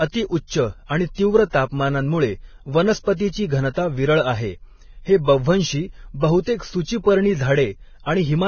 अति उच्च आणि तीव्र तापमानांमुळे वनस्पतीची घनता विरळ आहे, हे बव्हंशी बहुतेक सूचीपर्णी झाडे आणि